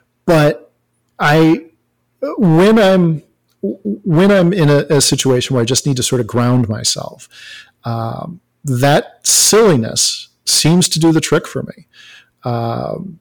But I, when I'm when I'm in a, a situation where I just need to sort of ground myself, um, that silliness seems to do the trick for me. Um,